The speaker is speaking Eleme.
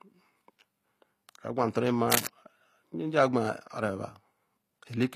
ɛka gwa ntɔ̃ rɛ maa njenje gwa earaba lekere